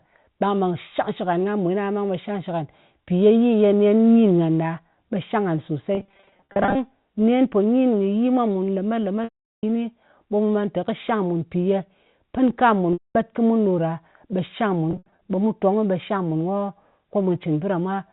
Ɓang ɓe shangshɨk ngan, kwà mwen aha ɓe shangshɨk ngan, mpì ye yi ye nen nyin ngan ɗa, ɓe shang ngan sosei. Kaɗang nen po nyin kɨ yi mwa mùn mpòkin lemet-lemet mpòkinni, ɓe mu man te kɨ shang mùn mpì ye pɨn kam mun met kɨ mun ɗo ɗa, ɓe mu tong ɓe shang mùn ko mu cɨn bɨ ɗa mwa